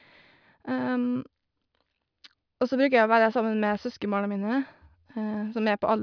Og så bruker jeg å være sammen med søskenbarna mine, som er på